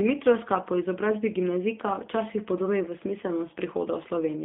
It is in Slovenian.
Dimitrovska, po izobrazbi gimnazijka, včasih podvomi v smiselnost prihoda v Slovenijo.